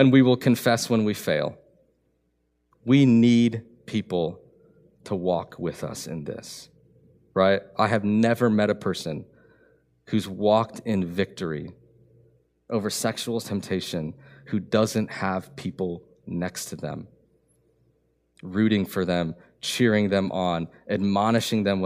and we will confess when we fail. We need people to walk with us in this, right? I have never met a person who's walked in victory over sexual temptation who doesn't have people next to them, rooting for them, cheering them on, admonishing them